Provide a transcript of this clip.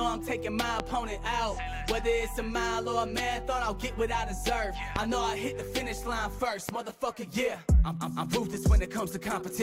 I'm taking my opponent out. Whether it's a mile or a marathon, I'll get what I deserve. I know I hit the finish line first, motherfucker, yeah. I'm, I'm, I'm ruthless when it comes to competition.